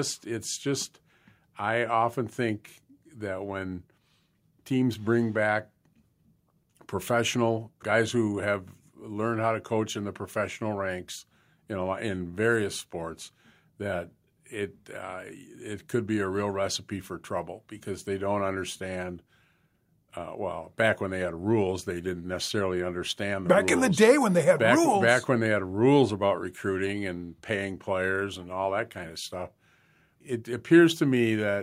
just it's just. I often think that when teams bring back professional guys who have learned how to coach in the professional ranks, you know, in various sports, that it uh, it could be a real recipe for trouble because they don't understand uh, well, back when they had rules, they didn't necessarily understand. The back rules. in the day when they had back, rules, back when they had rules about recruiting and paying players and all that kind of stuff, it appears to me that